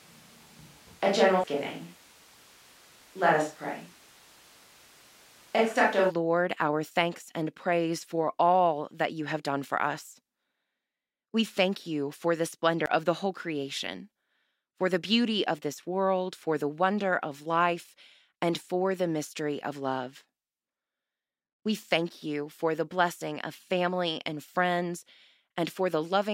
A General Thanksgiving. Let us pray. Accept, O Lord, our thanks and praise for all that you have done for us. We thank you for the splendor of the whole creation, for the beauty of this world, for the wonder of life and for the mystery of love. We thank you for the blessing of family and friends and for the loving